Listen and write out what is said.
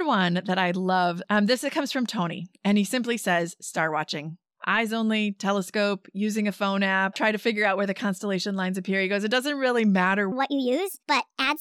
one that I love, um, this comes from Tony, and he simply says star watching. Eyes only, telescope, using a phone app, try to figure out where the constellation lines appear. He goes, it doesn't really matter what you use, but add